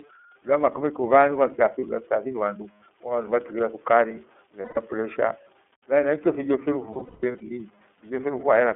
hubha makemiko ghaho nigho nghaadhiri bhandu, lubha wandu wakyaghira thukari, presha, lubhaha hanaikyo fijo fyeru iki fiho fyeru mfwaya